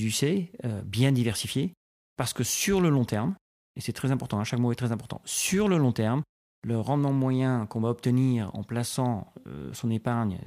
UC euh, bien diversifiés, parce que sur le long terme, et c'est très important, hein, chaque mot est très important, sur le long terme, le rendement moyen qu'on va obtenir en plaçant euh, son épargne